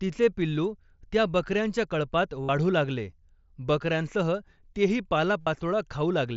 तिचे पिल्लू त्या बक यांच्या कळपात वाढू लागले, बकऱ्यांसह तेही पालापाचोळा खाऊ लागले.